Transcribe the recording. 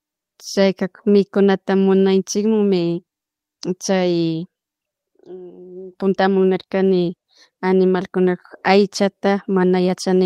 mikunatamunay chikmanmi chay puntamunarkani animalkuna aychata mana yachaninma